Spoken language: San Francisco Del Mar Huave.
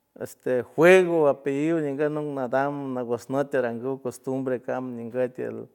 este juego apiliuy angal not at nangalnot arasnot tarangu nos costumbre nga ningue tield